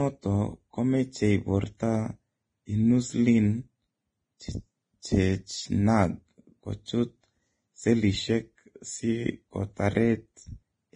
noto, komeche borta inuslin chechnag kochut sellishek si kotaret